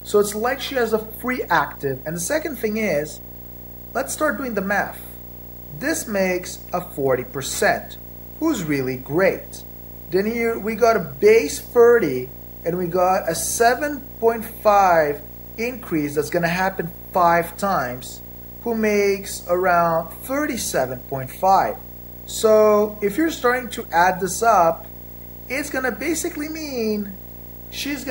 So it's like she has a free active. And the second thing is, let's start doing the math. This makes a 40%, who's really great. Then here we got a base 30 and we got a 7.5 increase that's going to happen five times, who makes around 37.5. So if you're starting to add this up, it's going to basically mean she's going